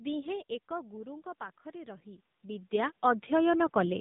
ଦିହେଁ ଏକ ଗୁରୁଙ୍କ ପାଖରେ ରହି, ବିଦ୍ୟା ଅଧ୍ୟୟନ କଲେ ।